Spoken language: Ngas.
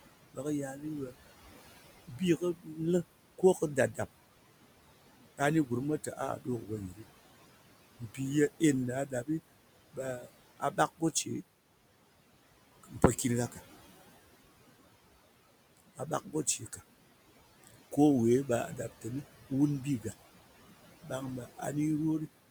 ɓe kɨ yali, bi kɨ lɨ, ko ka dap dap, ɓa ni gurm mwa tè ah, ɗo kɨ go nyɨ rit. Mpì ye en na ɗap ɓe gha ɓak go ce mpòkin gha ka. A ɓak go ce ka. Ko we ɓa ɗap teni wun bi gàk. Ɓang ɓe a ni rot ɗɨ.